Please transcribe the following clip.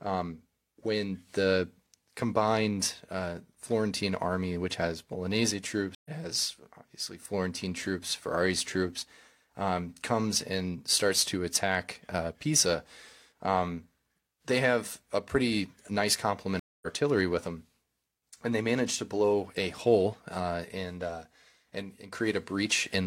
um, when the combined uh, Florentine army, which has Bolognese troops, has obviously Florentine troops, Ferrarese troops, um, comes and starts to attack uh, Pisa. Um, they have a pretty nice complement artillery with them, and they manage to blow a hole uh, and, uh, and, and create a breach in